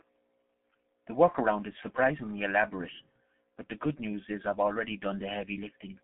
The workaround is surprisingly elaborate, but the good news is I've already done the heavy lifting.